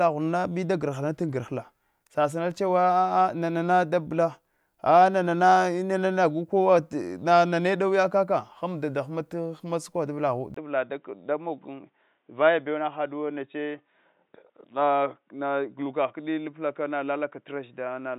avlaghunna bida grhamanral grhla sasinal chuwa nana dabla a nana inana nagh kowa namane dowiya kaka handadanda hama da sukoghu davlaghu davla dagh damog vayabauna neche haduwa neche na ghkagh ledi iflaka lalaka dan rashida